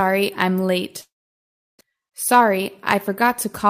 sorry I'm late. Sorry I forgot to call